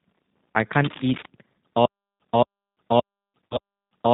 I can't eat all